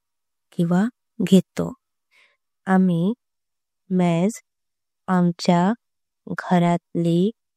आम्ही मेझ आमच्य घरातली